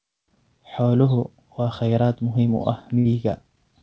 Xooluhu waa kheyraad muhiim u ah miyiga.